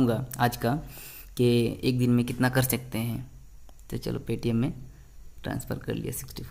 आज का कि एक दिन में कितना कर सकते हैं तो चलो पेटीएम में ट्रांसफ़र कर लिया सिक्सटी